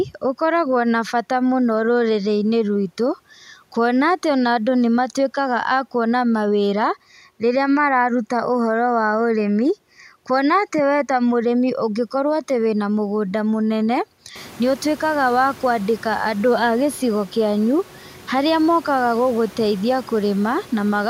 ũkoragwo na bata mũno rũrĩrĩ-inĩ rwitũ kuona atĩ ona andũ nĩmatuĩkaga a kuona mawĩra rĩrĩa mararuta ũhoro wa ũrĩmi. Kuona atĩ we ta mũrĩmi ungĩkorwo atĩ wĩna mũgũnda mũnene, nĩũtuĩkaga wa kwandĩka andũ a gĩcigo kĩanyu, harĩ mokaga gũgũteithia kũrĩma na